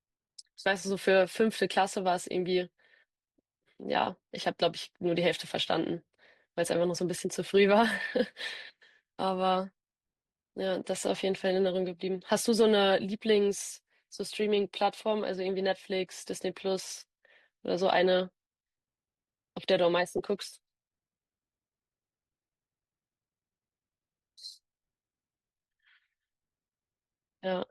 ich weiß noch, so für fünfte Klasse war es irgendwie, ja, ich habe, glaube ich, nur die Hälfte verstanden, weil es einfach noch so ein bisschen zu früh war. Aber ja, das ist auf jeden Fall in Erinnerung geblieben. Hast du so eine Lieblings-, so Streaming-Plattform, also irgendwie Netflix, Disney Plus oder so eine, auf der du am meisten guckst? Ja,